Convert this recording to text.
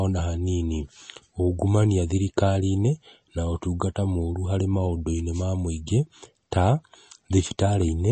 ona hanini, ũngũmania thirikari-inĩ na ũtungata mũru harĩ maũndũ-inĩ ma mũingĩ ta mathibitarĩ-inĩ,